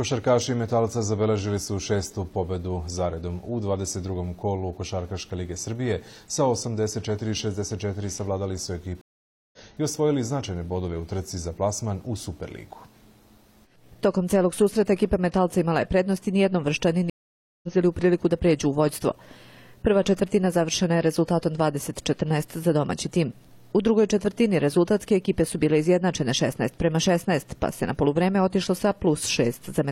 Košarkaši metalca zabeležili su šestu pobedu zaredom u 22. kolu Košarkaške lige Srbije. Sa 84-64 savladali su ekipu i osvojili značajne bodove u trci za plasman u Superligu. Tokom celog susreta ekipa metalca imala je prednost i nijednom vršćani nisu dolazili u priliku da pređu u vođstvo. Prva četvrtina završena je rezultatom 20-14 za domaći tim. U drugoj četvrtini rezultatske ekipe su bile izjednačene 16 prema 16, pa se na polovreme otišlo sa plus 6 za